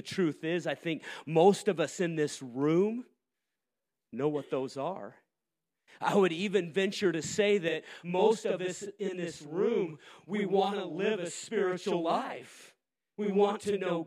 truth is, I think most of us in this room, know what those are. I would even venture to say that most of us in this room, we want to live a spiritual life. We want to know